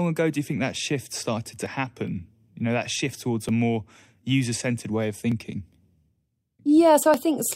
long ago do you think that shift started to happen? You know, that shift towards a more user centered way of thinking? Yeah, so I think